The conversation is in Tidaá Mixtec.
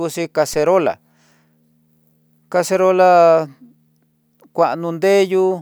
kuxhi caserola, caserola kuando nreyú